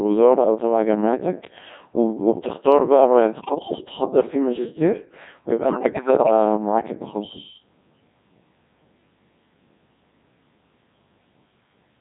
الوزارة او تبع جامعتك وب... وبتختار بقى ما تخصص تحضر فيه ماجستير ويبقى انت كده معاك التخصص